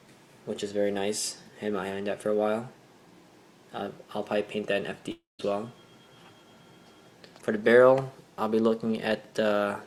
which is very nice. I had my eye on that for a while. Uh, I'll probably paint that in FDE well. For the barrel, I'll be looking at the uh,